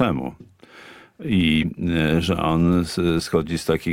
temu. I e, że on schodzi z takich